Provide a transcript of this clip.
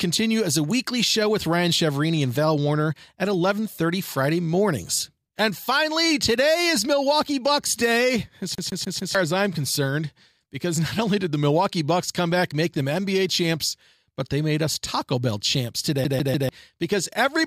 continue as a weekly show with Ryan Chiaverini and Val Warner at 11:30 Friday mornings. And finally, today is Milwaukee Bucks Day, as as I'm concerned, because not only did the Milwaukee Bucks come back, make them NBA champs, but they made us Taco Bell champs today because everybody